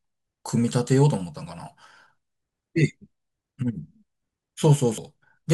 組み立てようと思ったんかな。でうん。そうそうそう。で、